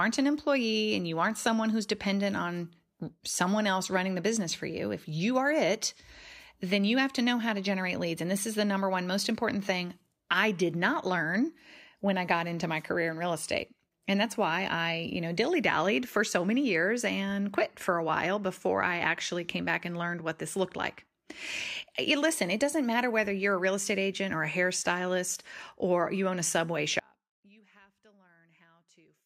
aren't an employee and you aren't someone who's dependent on someone else running the business for you, if you are it, then you have to know how to generate leads. And this is the number one most important thing I did not learn when I got into my career in real estate. And that's why I, you know, dilly dallied for so many years and quit for a while before I actually came back and learned what this looked like. Listen, it doesn't matter whether you're a real estate agent or a hairstylist or you own a subway shop.